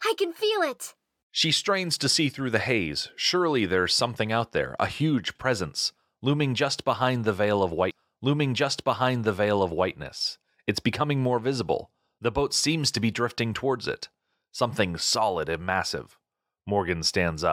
I can feel it! She strains to see through the haze. Surely there's something out there, a huge presence, looming just behind the veil of whiteness. It's becoming more visible. The boat seems to be drifting towards it. Something solid and massive. Morgan stands